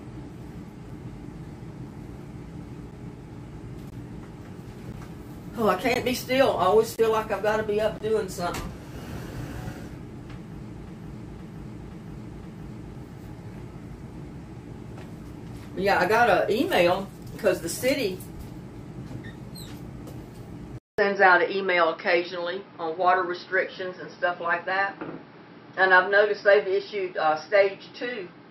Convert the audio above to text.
can't be still. I always feel like I've got to be up doing something. But yeah, I got an email because the city sends out an email occasionally on water restrictions and stuff like that. And I've noticed they've issued uh, stage two